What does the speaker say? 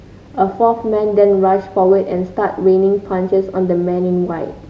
a fourth man then rushed forward and started raining punches on the man in white